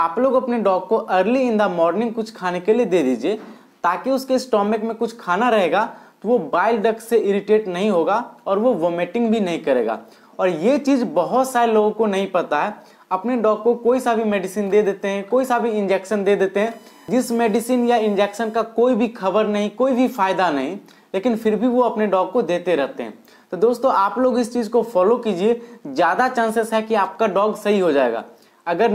आप लोग अपने डॉग को अर्ली इन द मॉर्निंग कुछ खाने के लिए दे दीजिए ताकि उसके स्टोमिक में कुछ खाना रहेगा तो वो बाइल डक से इरिटेट नहीं होगा और वो वोमिटिंग भी नहीं करेगा और ये चीज़ बहुत सारे लोगों को नहीं पता है अपने डॉग को कोई सा भी मेडिसिन दे देते हैं कोई सा भी इंजेक्शन दे देते हैं जिस मेडिसिन या इंजेक्शन का कोई भी खबर नहीं कोई भी फायदा नहीं लेकिन फिर भी वो अपने डॉग को देते रहते हैं तो दोस्तों आप लोग इस चीज़ को फॉलो कीजिए ज़्यादा चांसेस है कि आपका डॉग सही हो जाएगा अगर